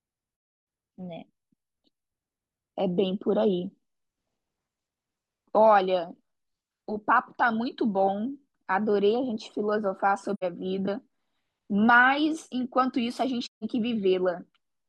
né? É bem por aí. Olha, O papo tá muito bom. Adorei a gente filosofar sobre a vida, mas enquanto isso a gente que vivê-la.